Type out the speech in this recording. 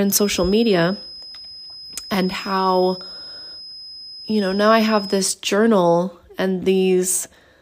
in social media and how, you know, now I have this journal and these